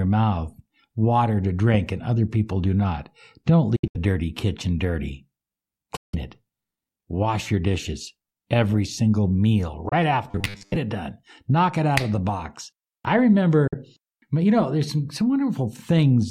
mouth, water to drink, and other people do not. Don't leave a dirty kitchen dirty. it. Wash your dishes every single meal right afterwards. Get it done. Knock it out of the box. I remember, you know, there's some, some wonderful things